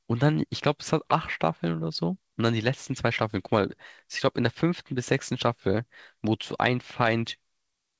Und dann, ich glaube, es hat acht Staffeln oder so. Und dann die letzten zwei Staffeln. Guck mal, ich glaube, in der fünften bis sechsten Staffel, wozu ein Feind